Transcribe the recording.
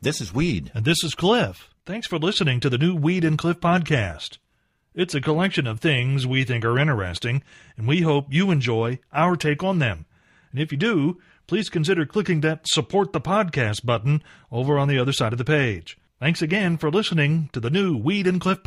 this is Weed. And this is Cliff. Thanks for listening to the new Weed and Cliff podcast. It's a collection of things we think are interesting, and we hope you enjoy our take on them. And if you do, please consider clicking that support the podcast button over on the other side of the page. Thanks again for listening to the new Weed and Cliff